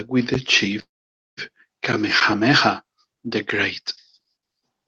with the chief Kamehameha the Great.